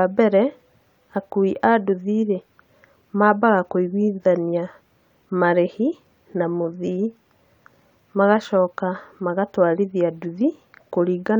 wambere akui a nduthi rĩ, mambaga kũiguithania marĩhi na mũthii, magacoka magatwarithia nduthi kũringana